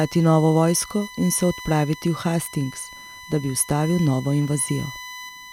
zbrati novo vojsko in se odpraviti v Hastings, da bi ustavil novo invazijo.